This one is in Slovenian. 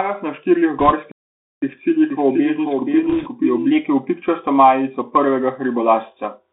zmagah na štirih gorskih ciljih v ubežni skupini je oblekel pikčasto majico prvega hribolazca.